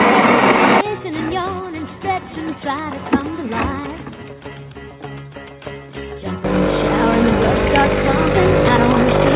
yawn and stretch and try to come to life.